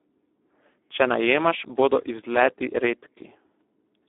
Če najemaš, bodo izleti redki.